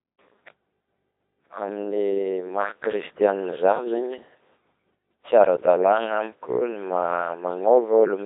Aminy maha kristian zaho zaigny tsy aradalagno amiko ny magnova